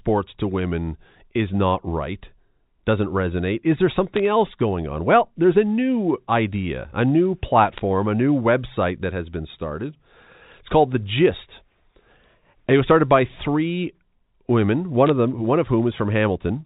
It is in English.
sports to women is not right? Doesn't resonate? Is there something else going on? Well, there's a new idea, a new platform, a new website that has been started it's called The Gist. And it was started by three women, one of them, one of whom is from Hamilton.